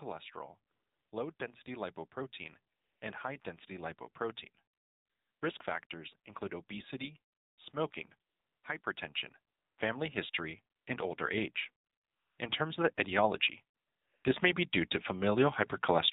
cholesterol, low density lipoprotein, and high density lipoprotein. Risk factors include obesity, smoking, hypertension, family history, and older age. In terms of the etiology, this may be due to familial hypercholesterolemia,